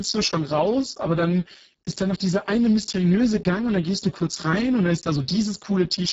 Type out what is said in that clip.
willst du schon raus, aber dann ist da noch dieser eine mysteriöse Gang und dann gehst du kurz rein und dann ist da so dieses coole T-Shirt